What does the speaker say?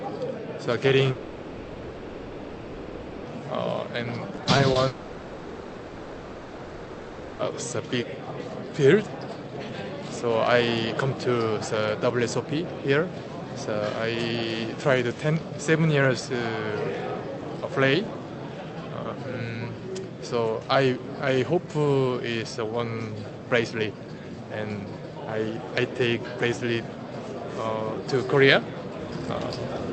so getting and I want a big field so I come to the WSOP here. So I tried ten, seven years uh, play. Um, so I I hope is one bracelet, and I I take bracelet uh, to Korea. Uh,